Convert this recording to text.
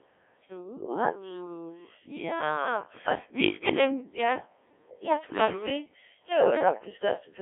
Uh, What? Ja, yeah. vi skal nemlig, ja. Jeg skulle lige sige, det var jo ja. nok den største